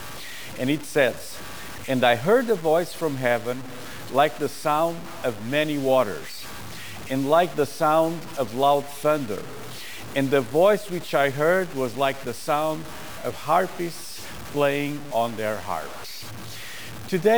And it says, And I heard a voice from heaven like the sound of many waters, and like the sound of loud thunder. And the voice which I heard was like the sound of harpists playing on their harps. Today,